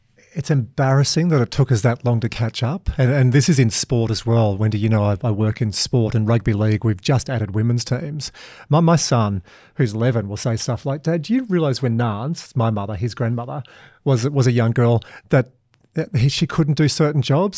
it's embarrassing that it took us that long to catch up. And, and this is in sport as well. Wendy, you know, I, I work in sport and rugby league. We've just added women's teams. My, my son, who's 11, will say stuff like, Dad, do you realize when Nance, my mother, his grandmother, was, was a young girl, that that he, she couldn't do certain jobs.